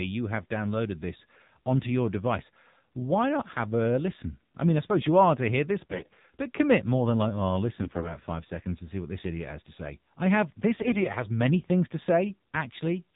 you have downloaded this onto your device. Why not have a listen? I mean, I suppose you are to hear this bit, but commit more than like, oh, listen for about five seconds and see what this idiot has to say. I have, this idiot has many things to say, actually,